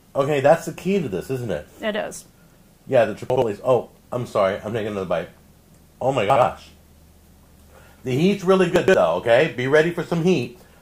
Okay, that's the key to this, isn't it? It is. Yeah, the Chipotle's. Oh, I'm sorry. I'm taking another bite. Oh my gosh. The heat's really good though, okay? Be ready for some heat.